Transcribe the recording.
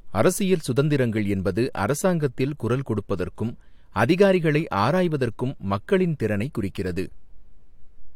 அரசியல் சுதந்திரங்கள் என்பது அரசாங்கத்தில் குரல் கொடுப்பதற்கும், அதிகாரிகளை ஆராய்வதற்கும் மக்களின் திறனைக் குறிக்கிறது.